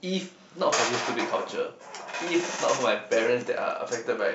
if not for this stupid culture if not for my parents that are affected by